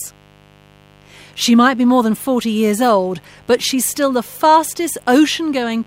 She might be more than 40 years old, but she's still the fastest ocean going